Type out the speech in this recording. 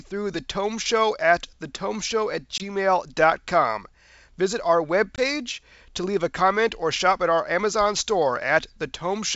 through the Tome Show at thetomeshow at gmail.com. Visit our webpage to leave a comment or shop at our Amazon store at